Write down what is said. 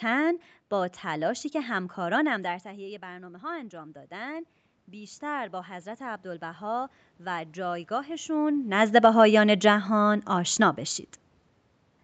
با تلاشی که همکارانم در تهیه برنامه ها انجام دادن بیشتر با حضرت عبدالبها و جایگاهشون نزد بهایان جهان آشنا بشید.